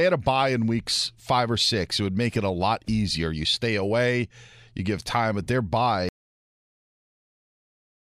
had a bye in weeks five or six, it would make it a lot easier. You stay away, you give time, but their bye,